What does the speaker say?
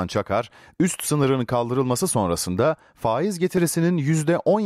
Çakar, üst sınırın kaldırılması sonrasında faiz getirisinin %17'ye